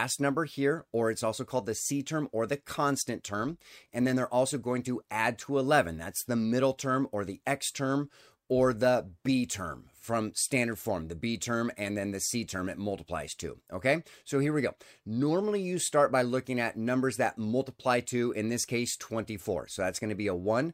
number here, or it's also called the C term or the constant term. And then they're also going to add to 11. That's the middle term or the X term or the B term from standard form, the B term and then the C term it multiplies to, okay? So here we go. Normally you start by looking at numbers that multiply to, in this case, 24. So that's gonna be a one